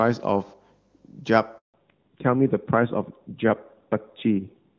of Japchae